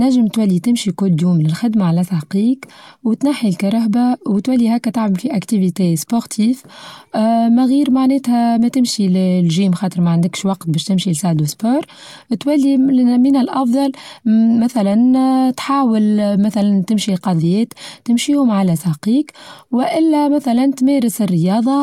نچم تولي تمشي كول يوم للخدمة على ساقيق وتنحي الكراهبة وتولي هاكا تعمل في أكتيڤيتاى سبوغتيڤ آآ ما غير معناتها ما تمشي نچم خاطر ما عندكش وقت باش تمشي لسادوسبار تولي من الأفظل مثلا آآ تحاول آآ مثلا تمشي القاضيات تمشيهم على ساقيك وإلا مثلا تمارس الرياضة